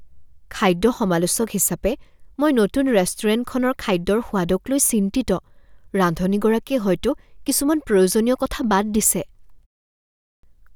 খাদ্য সমালোচক হিচাপে, মই নতুন ৰেষ্টুৰেণ্টখনৰ খাদ্যৰ সোৱাদক লৈ চিন্তিত। ৰান্ধনীগৰাকীয়ে হয়তো কিছুমান প্ৰয়োজনীয় কথা বাদ দিছে।